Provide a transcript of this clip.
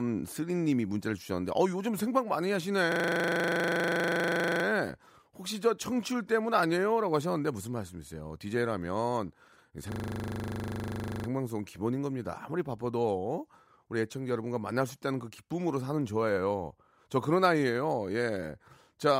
문자를 주셨는데, 어, 요즘 생방 많이 하시네. 혹시 저 청취율 때문 아니에요? 라고 하셨는데, 무슨 말씀이세요? DJ라면 생방송 기본인 겁니다. 아무리 바빠도 우리 애청자 여러분과 만날 수 있다는 그 기쁨으로 사는 저예요. 저 그런 아이예요. 예. 자,